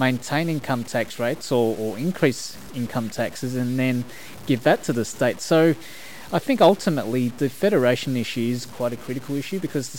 maintain income tax rates or, or increase income taxes and then give that to the states. So I think ultimately the federation issue is quite a critical issue because the